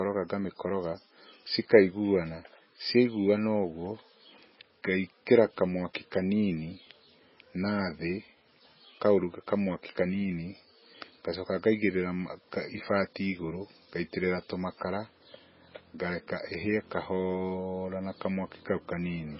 ngamĩkoroga, cikaiguana. Ciaiguana ũguo, ngekĩra kamwaki kanini nathĩ, ngacoka ngaigĩrĩra ibati igũru, ngaitĩrĩra tũmakara, ngareka ĩhĩe kahora na kamwaki kaũ kanini